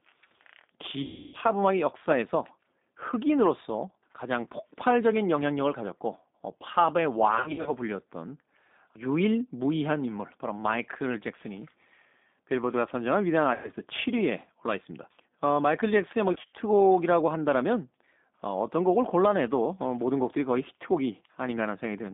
긴 팝 음악의 역사에서 흑인으로서 가장 폭발적인 영향력을 가졌고 어, 팝의 왕이라고 불렸던 유일무이한 인물 바로 마이클 잭슨이 빌보드가 선정한 위대한 아티스트 7위에 올라 있습니다. 어, 마이클 잭슨의 뭐 히트곡이라고 한다라면 어, 어떤 곡을 골라내도 어, 모든 곡들이 거의 히트곡이 아닌가 하는 생각이